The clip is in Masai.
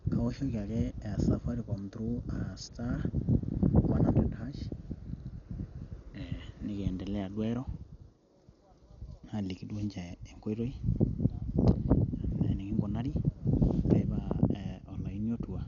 kaoshoki ake safaricom through star one hundred hash aa nikiendelea duo airo naaliki duo ninche enkoitoi, enikinkunari, ore paa olaini otua